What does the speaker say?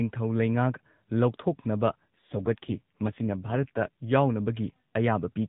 ꯅꯤꯡꯊꯧ ꯂꯩꯉꯥꯛ ꯂꯧꯊꯣꯛꯅꯕ ꯁꯧꯒꯠꯈꯤ, ꯃꯁꯤꯅ ꯚꯥꯔꯠꯇ ꯌꯥꯎꯅꯕꯒꯤ ꯑꯌꯥꯕ